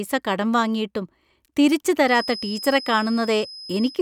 കടം വാങ്ങിയിട്ടും തിരിച്ച് തരാത്ത ടീച്ചറെ കാണുന്നതേ എനിക്ക്